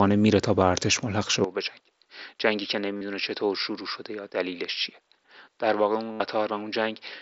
میره تا به ارتش ملحق شه و بجنگ جنگی که نمیدونه چطور شروع شده یا دلیلش چیه در واقع اون قطار و اون جنگ